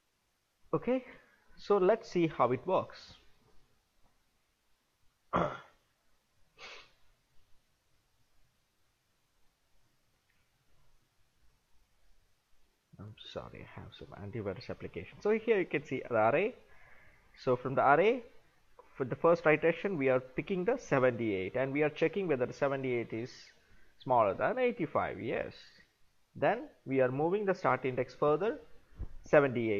okay so let's see how it works I'm sorry I have some antivirus application so here you can see the array so from the array with the first iteration we are picking the 78 and we are checking whether 78 is smaller than 85 yes then we are moving the start index further 78